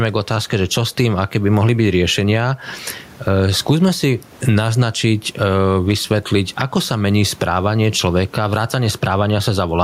k otázke, že čo s tým, aké by mohli byť riešenia, e, skúsme si naznačiť, e, vysvetliť, ako sa mení správanie človeka, vrácanie správania sa za